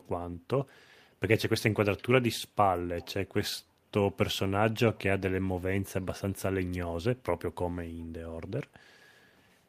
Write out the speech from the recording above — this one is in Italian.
quanto perché c'è questa inquadratura di spalle c'è questo personaggio che ha delle movenze abbastanza legnose proprio come in The Order